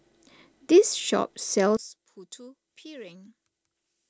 this shop sells Putu Piring